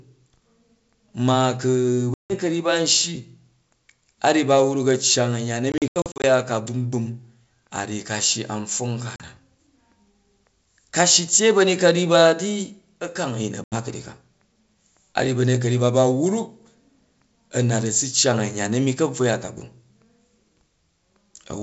ma ku̱ ka̱ryyi ba a̱n shyi a ryyi ba wruk a̱ cyang a̱nyan a̱mi ka̱bvu a̱ya ka gbum a ryyi ka shii a̱n pfwong nka na, ka shyi u̱ tyyei ba̱nyet ka̱yyi ba di a̱kana a̱yin ba kwayi ka a ryyi ba̱nyet ka̱ryyi ba ba wruk a̱ nat a̱ su cyang a̱nyan a mi ka̱bvu uya ka gbuni